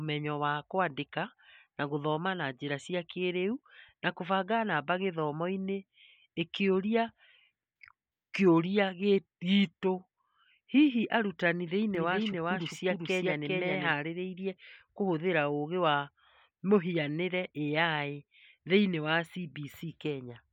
ũmenyo wa kwandĩka na gũthoma na njĩra cia kĩĩrĩu na kũbanga namba gĩthomo-inĩ, ĩkĩũria kĩũria gitũ:Hihi arutani thĩinĩ wa cukuru cia Kenya nĩ meharĩirie kũhũthĩra ũũgĩ wa mũhianĩre (AI) thĩinĩ wa CBC Kenya?